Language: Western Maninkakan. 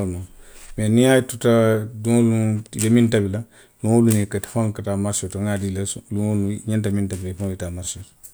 Mee niŋ a tuta luŋ woo luŋ i be miŋ tabi la, itelu feŋo ka taa marisee to nŋa a dii l la luŋ woo luŋ i ňanta miŋ tabi la i faŋolu ye taa marisee to